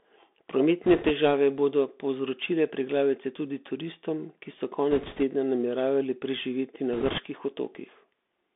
Prometne težave bodo povzročile preglavice tudi turistom, ki so konec tedna nameravali preživeti na grških otokih.